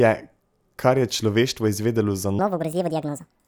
je, kar je človeštvo izvedelo za novo grozljivo diagnozo.